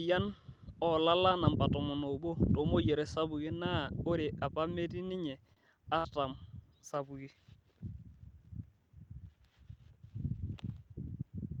emoyian oolala namba tomon oobo too moyiaritin sapuki naa ore apa metii ninye artam sapuki.